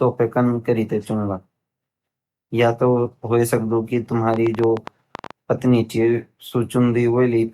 तोफा कन के चूणदा या तो वे सकदु ची तुम्हारी जो पत्नी ची सु चूणदी वोलि